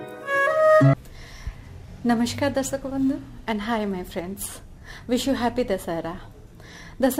દર્શક બંધુ and hi my friends wish you happy Dussehra Dussehra